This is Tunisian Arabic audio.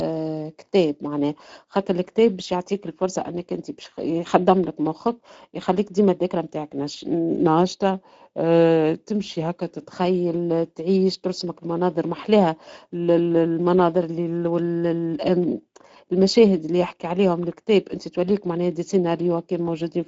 كتاب معناها ، خاطر الكتاب باش يعطيك فرصة يخدملك مخك يخليك ديما الذاكرة نتاعك ناشطة ، تمشي هكا تتخيل تعيش ، ترسمك مناظر محلاها ، المناظر والمشاهد لي يحكي عليهم الكتاب أنت توليك سيناريوهات